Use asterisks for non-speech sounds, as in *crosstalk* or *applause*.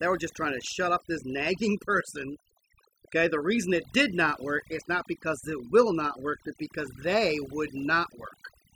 they were just trying to shut up this nagging *laughs* person. Okay, the reason it did not work is not because it will not work, but because they would not work.